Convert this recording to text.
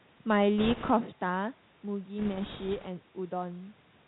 Maili Kofta Mugi Meshi and Udon